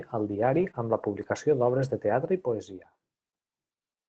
al diari amb la publicació d'obres de teatre i poesia.